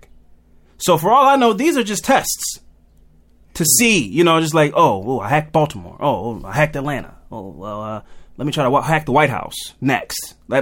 So for all I know, these are just tests to hmm. see, you know, just like, oh, oh I hacked Baltimore. Oh, oh I hacked Atlanta. Oh, well, uh, let me try to hack the White House next. That